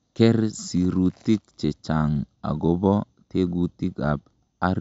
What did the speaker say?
Ker sirutik chechang' akobo tekutikab